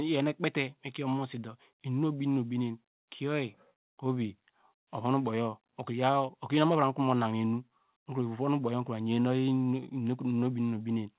ekpe te mu kie omomosi duo, inum obine, obine kie oyi, oho vi okro yi omoviram nu mu nahine enu ohovi yan nu oyi